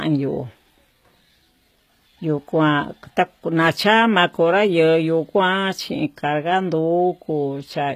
Itanyu yukuan macha makonra ye'e yuu kuan chikagandó, oko